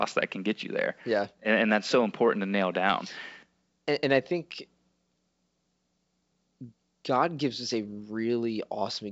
that can get you there. Yeah, and, and that's so important to nail down. And, and I think God gives us a really awesome